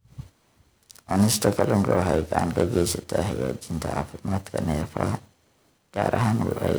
Cunista kalluunka waxay gacan ka geysataa hagaajinta caafimaadka neerfaha, gaar ahaan waayeelka.